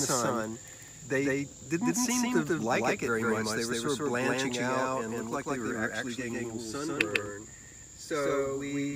the sun, they didn't seem to like it very much. They were sort of blanching out and looked like they were actually getting a little sunburn. So we